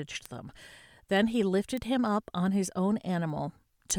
them. Then he lifted him up on his own animal, took